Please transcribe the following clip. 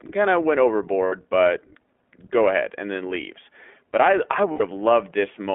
kind of went overboard but go ahead and then leaves but I I would have loved this